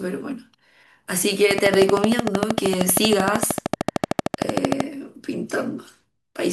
súper bueno. Así que te recomiendo que sigas eh, pintando